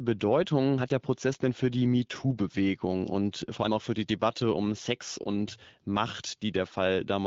Bedeutung hat der Prozess denn für die MeToo-Bewegung und vor allem auch für die Debatte um Sex und Macht, die der Fall